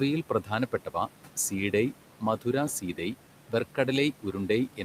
അവയിൽ പ്രധാനപ്പെട്ടവ സീടൈ, മധുര സീതൈ, വെർക്കടലൈ ഉരുണ്ടൈ